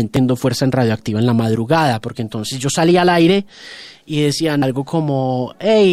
cogiendo fuerza en radioactiva en la madrugada, porque entonces yo salía al aire y decía, no algo como, hey,